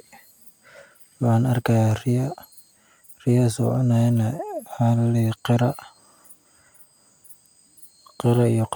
waxaan arki haaya riya oo